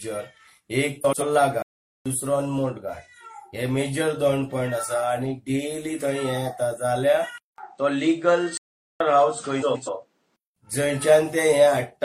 एक चोल्ला घाट दुसरो अनमोट घाट हे मेजर दोन पॉयंट आसा आनी डेली थंय हे येता जाल्यार तो लिगल हाऊस खंयचो जंयच्यान ते हे